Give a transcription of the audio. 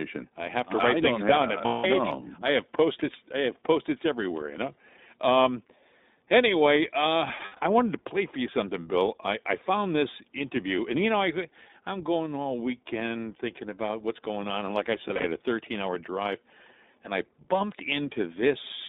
information. I have to write I things down. Have, At no. age, I have post-its I have post-its everywhere, you know. Um, Anyway, uh, I wanted to play for you something, Bill. I, I found this interview, and you know, I, I'm going all weekend thinking about what's going on. And like I said, I had a 13 hour drive, and I bumped into this